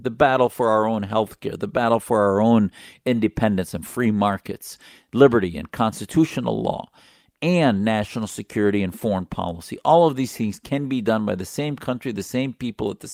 the battle for our own healthcare, the battle for our own independence and free markets, liberty, and constitutional law, and national security and foreign policy. All of these things can be done by the same country, the same people at the